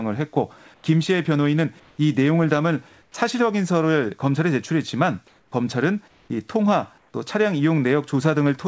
했고 김 씨의 변호인은 이 내용을 담은 사실 확인서를 검찰에 제출했지만 검찰은 이 통화 또 차량 이용 내역 조사 등을